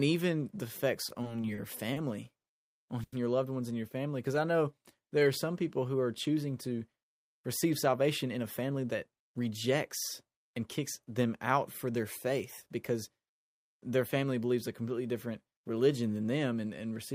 even the effects on your family, on your loved ones in your family. Because I know there are some people who are choosing to receive salvation in a family that rejects and kicks them out for their faith because their family believes a completely different religion than them and, and receiving